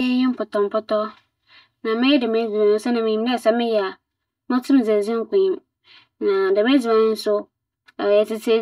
mu a, edziban a mobͻnoa nye "waakye". Na mowͻ enyisom dɛ emi na mebedzi kan anaa medzi konyim osiandɛ "waakye" edziban ahͻho biara